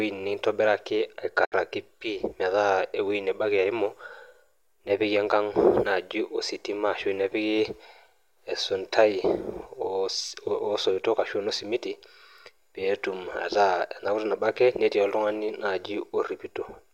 nitobiraki aikaraki pii meeta ewueji nebo ake eyimu nepiki enkag ositima ashu nepiki esuntai oo soitok ashu enoo simiti pee etum akhh ena kutuk ake netii najii oltung'ani oripito